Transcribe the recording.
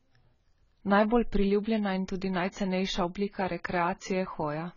Najbolj priljubljena in tudi najcenejša oblika rekreacije je hoja.